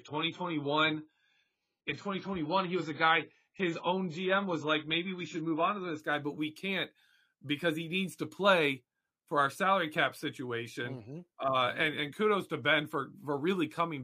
2021, in 2021, he was a guy his own GM was like, maybe we should move on to this guy, but we can't because he needs to play for our salary cap situation. Mm-hmm. Uh, and, and kudos to Ben for for really coming